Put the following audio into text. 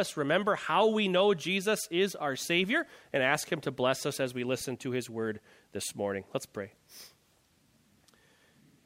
us remember how we know Jesus is our Savior and ask Him to bless us as we listen to His word this morning. Let's pray.